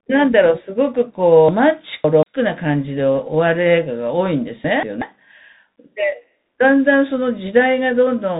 なんだろう、すごくこう、ロマンチックな感じで終わる映画が多いんですよね。だんだんその時代がどんど